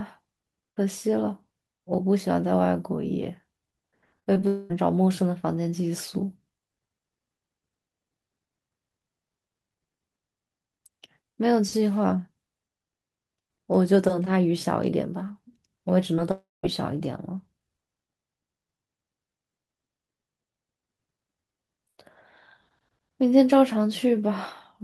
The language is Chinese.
可惜了，我不喜欢在外过夜，我也不欢找陌生的房间寄宿。没有计划，我就等它雨小一点吧，我也只能等小一点了。明天照常去吧。